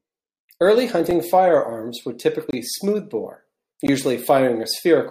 Early hunting firearms were typically smoothbore, usually firing a spherical